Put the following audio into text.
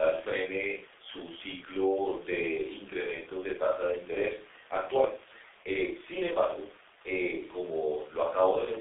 frene su ciclo de incrementos de tasa de interés actual. Eh, sin embargo, eh, como lo acabo de